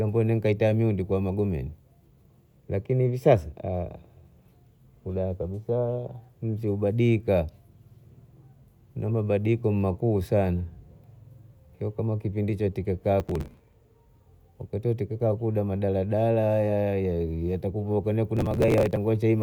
kigamboni nikaita amyunda ku magomeni lakini hivi sasa kudaha kabisa mji kubadiika na mabadiliko makuu sana sio kama kipindi hicho kitekaa kuda kitekukaa kuda madaladala haya yatakekuonekana kuna magayi tange tema